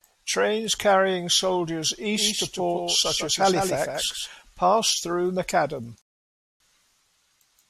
Trains carrying soldiers east to ports such as Halifax passed through McAdam.